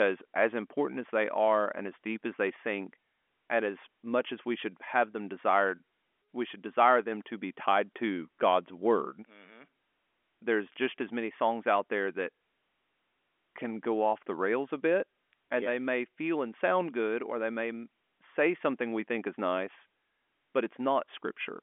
because as important as they are and as deep as they sink and as much as we should have them desired we should desire them to be tied to God's word mm-hmm. there's just as many songs out there that can go off the rails a bit and yes. they may feel and sound good or they may say something we think is nice but it's not scripture